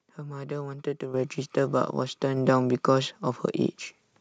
her mother wanted to register but was turned down because of her age